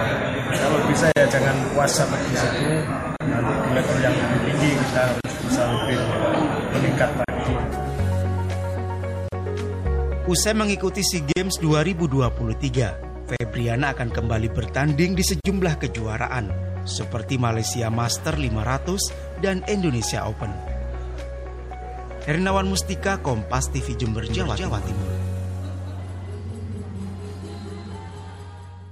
kalau bisa ya jangan puasa di situ nanti di level yang lebih tinggi kita harus bisa lebih meningkat lagi. Usai mengikuti SEA Games 2023, Febriana akan kembali bertanding di sejumlah kejuaraan seperti Malaysia Master 500 dan Indonesia Open. Hernawan Mustika, Kompas TV Jember, Jawa Timur.